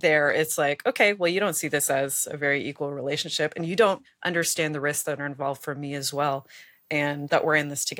there, it's like, okay, well, you don't see this as a very equal relationship, and you don't understand the risks that are involved for me as well, and that we're in this